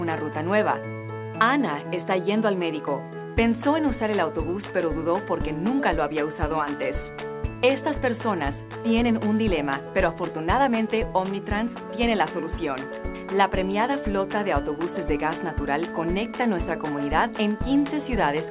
una ruta nueva. Ana está yendo al médico. Pensó en usar el autobús, pero dudó porque nunca lo había usado antes. Estas personas tienen un dilema, pero afortunadamente Omnitrans tiene la solución. La premiada flota de autobuses de gas natural conecta nuestra comunidad en 15 ciudades